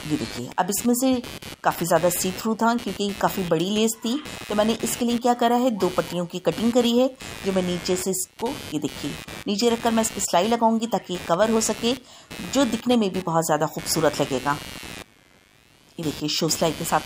ये देखिए अब इसमें से काफ़ी ज़्यादा सी थ्रू था क्योंकि काफ़ी बड़ी लेस थी तो मैंने इसके लिए क्या करा है दो पट्टियों की कटिंग करी है जो मैं नीचे से इसको ये देखिए नीचे रखकर मैं इस पर सिलाई लगाऊंगी ताकि ये कवर हो सके जो दिखने में भी बहुत ज़्यादा खूबसूरत लगेगा ये देखिए शो सिलाई के साथ